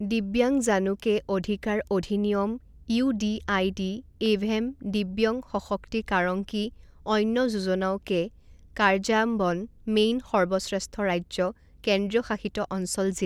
দিব্যাংজানো কে অধিকাৰ অধিনিয়ম ইউডিআইডি এভেম দিব্যং সশক্তিকাৰংকি অন্য যোজনাও কে কাৰ্যাম্বন মেইন সৰ্বশ্ৰেষ্ঠ ৰাজ্য কেন্দ্ৰীয় শাসিত অঞ্চল